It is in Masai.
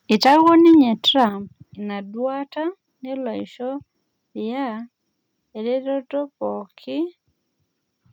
Eitawuo ninye Tirump ina duata nelo aisho Riyaadh ereteto pookin